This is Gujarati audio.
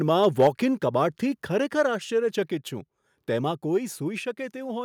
વોક ઇન કબાટથી ખરેખર આશ્ચર્યચકિત છું, તેમાં કોઈ સૂઈ શકે તેવું